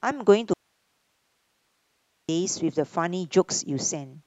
I'm going to days with the funny jokes you sent